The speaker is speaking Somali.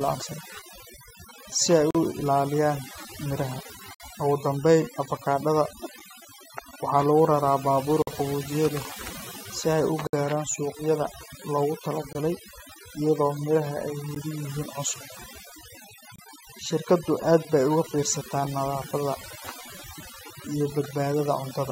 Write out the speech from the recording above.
jilicsan si ay u ilaaliyaan midhaha. Ugu dambeyn, avokaadada waxaa lagu raraa baabuur qaboojiye leh si ay u gaaraan suuqyada ay loogu tala galay iyadoo midhaha ay weli yihiin cusub. Shirkaddu aad bay uga fiirsataa nadaafadda iyo badbaadada cuntada.